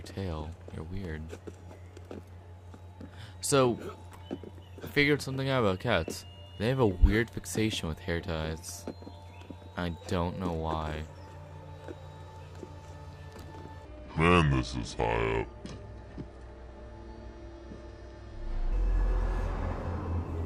tail. You're weird. So, I figured something out about cats. They have a weird fixation with hair ties. I don't know why. Man, this is high up.